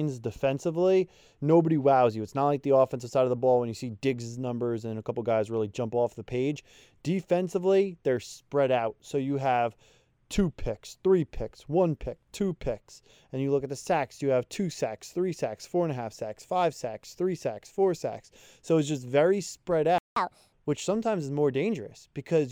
defensively, nobody wows you. It's not like the offensive side of the ball when you see Diggs' numbers and a couple guys really jump off the page. Defensively, they're spread out. So you have two picks, three picks, one pick, two picks. And you look at the sacks, you have two sacks, three sacks, four and a half sacks, five sacks, three sacks, four sacks. So it's just very spread out which sometimes is more dangerous because